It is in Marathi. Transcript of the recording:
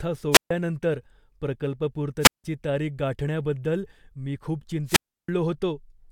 सोडल्यानंतर प्रकल्प पूर्ततेची तारीख गाठण्याबद्दल मी खूप चिंतेत पडलो होतो.